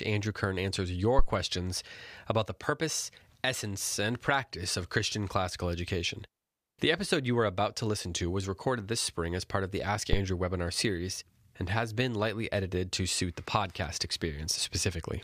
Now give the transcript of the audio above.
Andrew Kern answers your questions about the purpose, essence, and practice of Christian classical education. The episode you are about to listen to was recorded this spring as part of the Ask Andrew webinar series and has been lightly edited to suit the podcast experience specifically.